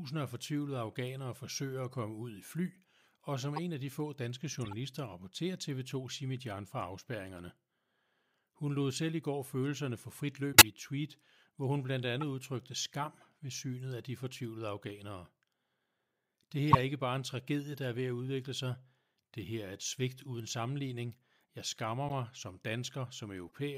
Tusinder af fortvivlede afghanere forsøger at komme ud i fly, og som en af de få danske journalister rapporterer TV2 Simit Jan fra afspærringerne. Hun lod selv i går følelserne for frit løb i et tweet, hvor hun blandt andet udtrykte skam ved synet af de fortvivlede afghanere. Det her er ikke bare en tragedie, der er ved at udvikle sig – det her er et svigt uden sammenligning. Jeg skammer mig som dansker, som europæer,